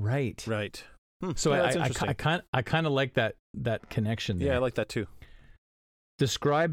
right? Right. Hmm. So yeah, I, I, I kind I kind of like that that connection. There. Yeah, I like that too. The scribes